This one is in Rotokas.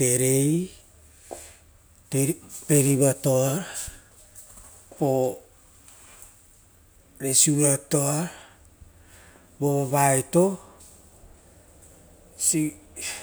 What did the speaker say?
vaiterei, perivato, resiurato, vovavaeto,